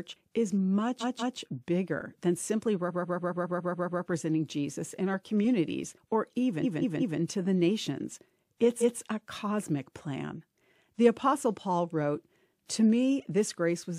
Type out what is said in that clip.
is much bigger than simply representing Jesus in our communities or even to the nations. It's a cosmic plan. The Apostle Paul wrote, To me, this grace was